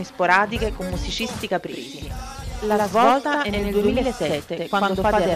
sporadiche con musicisti caprisi. La svolta è nel 2007, quando fa del